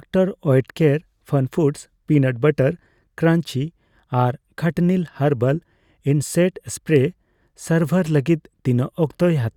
doctor ᱳᱭᱮᱴᱠᱮᱨ ᱯᱷᱟᱱᱯᱷᱩᱰᱚᱥ ointment ᱵᱟᱨᱟᱴ ᱠᱨᱟᱧᱡᱤ ᱟᱨ ᱠᱷᱟᱴᱱᱤᱞ ᱦᱟᱨᱵᱟᱞ ᱤᱮᱥᱮᱠᱴ ᱥᱯᱨᱮ ᱥᱟᱨᱵᱷᱟᱨ ᱞᱟᱹᱜᱤᱛ ᱛᱤᱱᱟᱹᱜ ᱚᱠᱛᱮᱭ